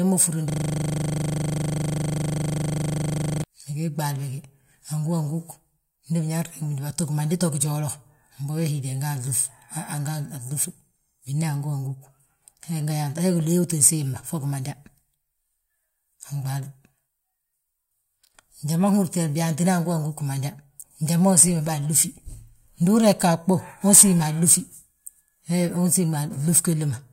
ñób furi Ngi bigii ɓaali bége ngi ngúwangug, ndi biñaŋ ma riŋi mo bindúba gimandi to gijoole, mbo we hi de anga. Binayaa ngúwangug, he uléey uu tti nsiimma fo gimanda, gimanda. Bima nhúrtini byaantina ngúwangug gimanda, njali ma, njali ma nsiim be anlúfi. Ndu rega a ɓuu, unsiimu alúfi, he unsiimi a glúfi gilli ma,